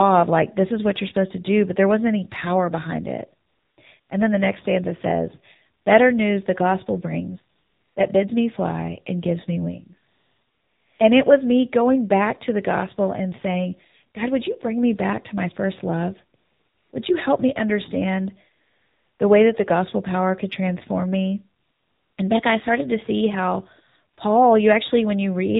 law of like, this is what you're supposed to do, but there wasn't any power behind it. And then the next stanza says, Better news the gospel brings that bids me fly and gives me wings. And it was me going back to the gospel and saying, God, would you bring me back to my first love? Would you help me understand the way that the gospel power could transform me? And Becca, I started to see how Paul, you actually, when you read